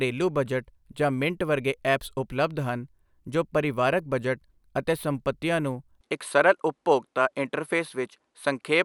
ਘਰੇਲੂਬਜਟ ਜਾਂ ਮਿੰਟ ਵਰਗੇ ਐਪਸ ਉਪਲਬਧ ਹਨ, ਜੋ ਪਰਿਵਾਰਕ ਬਜਟ ਅਤੇ ਸੰਪਤੀਆਂ ਨੂੰ ਇੱਕ ਸਰਲ ਉਪਭੋਗਤਾ ਇੰਟਰਫੇਸ ਵਿੱਚ ਸੰਖੇਪ